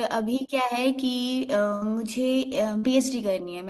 अभी क्या है कि अ, मुझे पीएचडी करनी है